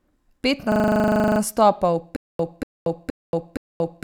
Pet nastopov, izkupiček.